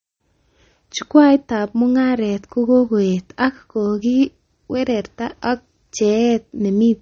Chukwaitab mugaret kokokoet ak kokiwereta ak bcheet nemite